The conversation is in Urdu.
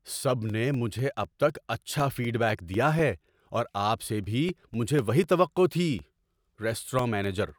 سب نے مجھے اب تک اچھا فیڈ بیک دیا ہے اور آپ سے بھی مجھے وہی توقع تھی۔ (ریستوراں مینیجر)